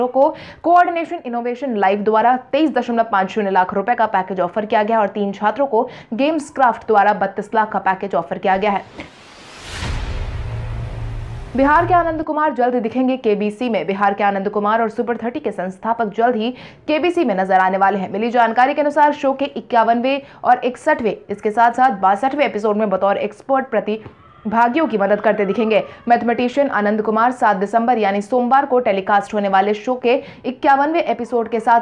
zero को coordination innovation live द्वारा तेईस दशमलव पांच शून्य लाख रुपए का पैकेज ऑफर किया गया और तीन छात्रों को गेम्स क्राफ्ट द्वारा बत्तीस लाख का पैकेज ऑफर किया गया है बिहार के आनंद कुमार जल्द दिखेंगे केबीसी में बिहार के आनंद कुमार और सुपर थर्टी के संस्थापक जल्द ही केबीसी में नजर आने वाले हैं मिली जानकारी के अनुसार शो के इक्यावनवे और इकसठवें इसके साथ साथ बासठवें एपिसोड में बतौर एक्सपर्ट प्रति भागियों की मदद करते दिखेंगे मैथमेटिशियन आनंद कुमार 7 दिसंबर यानी सोमवार को टेलीकास्ट होने वाले शो के इक्यावनवे एपिसोड के साथ